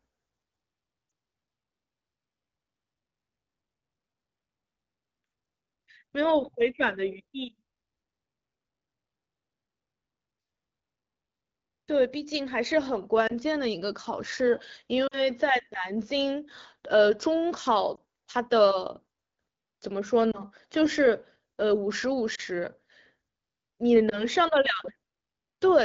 没有回转的余地。对，毕竟还是很关键的一个考试，因为在南京，呃，中考它的怎么说呢，就是呃五十五十，你能上得了，对，